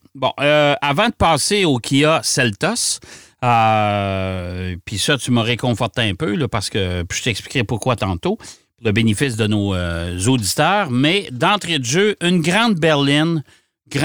Bon, euh, avant de passer au Kia Celtos, euh, puis ça, tu m'as réconforté un peu, là, parce que je t'expliquerai pourquoi tantôt, pour le bénéfice de nos euh, auditeurs, mais d'entrée de jeu, une grande berline,